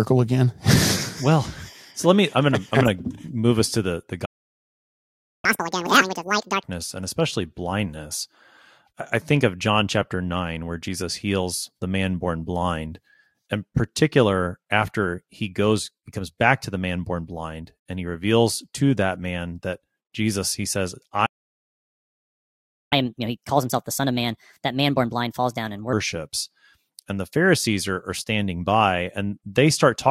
circle again? well, so let me. I'm gonna. I'm gonna move us to the the gospel again with yeah. this language of light, darkness, and especially blindness. I think of John chapter nine, where Jesus heals the man born blind, in particular after he goes, he comes back to the man born blind, and he reveals to that man that Jesus, he says, "I am." You know, he calls himself the Son of Man. That man born blind falls down and worships and the Pharisees are, are standing by and they start